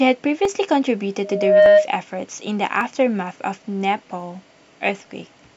had previously contributed to the relief efforts in the aftermath of the Nepal earthquake